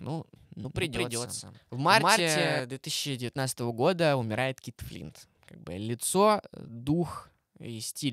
Ну, ну придется. В марте 2019 года умирает Кит Флинт. Как бы лицо, дух и стиль